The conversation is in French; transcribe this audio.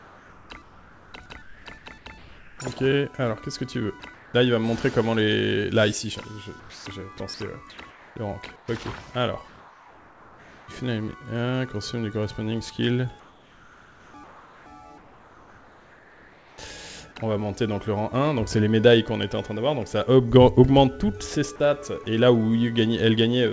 Ok, alors qu'est-ce que tu veux Là, il va me montrer comment les... Là, ici, c'est ce que j'avais pensé, euh, Le rank. Ok, alors. Il finally un... Euh, consume the corresponding skill. On va monter donc le rang 1, donc c'est les médailles qu'on était en train d'avoir, donc ça augmente toutes ses stats, et là où elle gagnait